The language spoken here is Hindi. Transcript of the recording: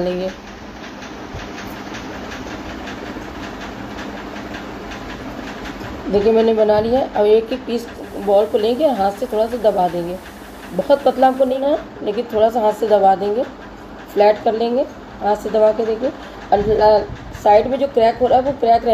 लेंगे देखिए मैंने बना लिया अब एक एक पीस बॉल को लेंगे हाथ से थोड़ा सा दबा देंगे बहुत पतला हमको नहीं करना है लेकिन थोड़ा सा हाथ से दबा देंगे फ्लैट कर लेंगे हाथ से दबा के देखिए और साइड में जो क्रैक हो रहा है वो क्रैक